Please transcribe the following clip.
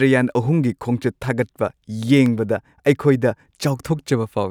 ꯆꯟꯗ꯭ꯔꯌꯥꯟ-꯳ꯒꯤ ꯈꯣꯡꯆꯠ ꯊꯥꯒꯠꯄ ꯌꯦꯡꯕꯗ ꯑꯩꯈꯣꯏꯗ ꯆꯥꯎꯊꯣꯛꯆꯕ ꯐꯥꯎꯋꯤ